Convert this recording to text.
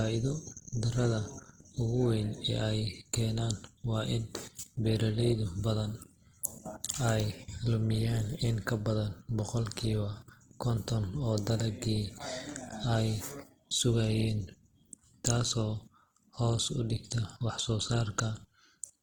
Faa’iido darrada ugu weyn ee ay keenaan waa in beeraley badan ay lumiyaan in ka badan boqolkiiba konton oo dalaggii ay sugayeen, taasoo hoos u dhigta wax-soo-saarka